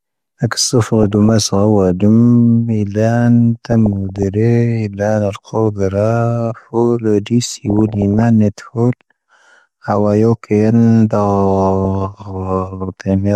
ⴻⴽⵙⵓ ⴼⴰ ⴷⵓⵎⴰⴻ ⵙⴰⵀⵓⵡⴰⵢo ⴷⵓⵎ ⵎⵉⵍⴰⵏ ⵜⴻⵎⵓⴷⴻⵔⴻ ⴷⴰⵍⴰⵏ ⴽo ⵜⴰⵀo ⴷⵉⵙ ⵡⵓⵔⴻ ⵏⴰⵏⴻⵜⵀⵓⵔ ⵀⴰⵡⴰ ⵢⵓⴽⵉⵢⴻⵏ ⵉⵎⴰⵏⵉⵏ ⴰⵙⵙo ⴽⴰⵢⵉⵢⴰ ⴰpⴻⵔⵉⵎⴰ